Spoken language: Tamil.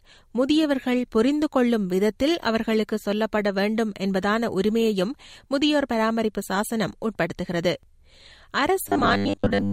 முதியவர்கள் புரிந்து கொள்ளும் விதத்தில் அவர்களுக்கு சொல்லப்பட வேண்டும் என்பதான உரிமையையும் முதியோர் பராமரிப்பு சாசனம் உட்படுத்துகிறது அரச மானியத்துடன்